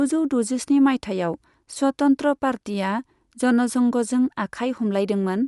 द'जिस्नि माइथायाव स्वतन्त्र पार्टीआ जनसंघजों आखाय हमलायदोंमोन,